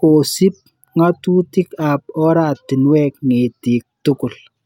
kosup ng'atutik ap oratinwek ketiik tukul.